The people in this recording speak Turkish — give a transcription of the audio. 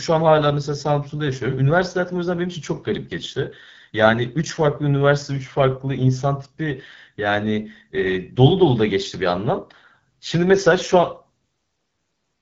Şu an hala mesela Samsun'da yaşıyorum. Üniversite hayatım o yüzden benim için çok garip geçti. Yani üç farklı üniversite, üç farklı insan tipi yani e, dolu dolu da geçti bir yandan. Şimdi mesela şu an